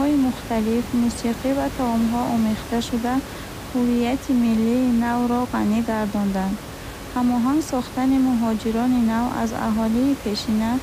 мухталиф, мусиқӣ ва таомҳо омехта шуда, ҳувияти миллии навро ғанӣ гардонданд. Ҳамоҳанг сохтани муҳоҷирони нав ва аҳолии пешина